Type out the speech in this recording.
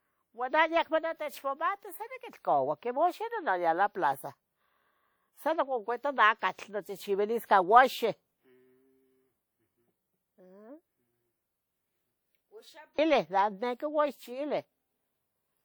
Uan ayic monotechmomatis sa niquilcaua quemuh ixquitalala plaza. San oconvito nacatl, mochigchiuilis cauaxinah, necah uan chile.